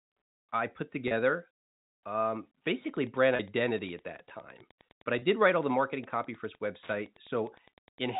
i put together um, basically brand identity at that time but i did write all the marketing copy for his website so